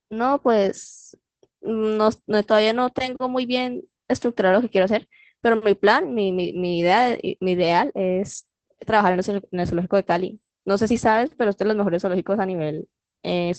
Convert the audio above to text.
No, pues no, no- todavía no tengo muy bien estructurado lo que quiero hacer, pero mi plan, mi, mi, mi idea, mi ideal es trabajar en el, zool- en el zoológico de Cali. No sé si sabes, pero este es de los mejores zoológicos a nivel, eh,